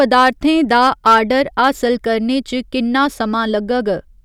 पदार्थें दा आर्डर हासल करने च किन्ना समां लग्गग ?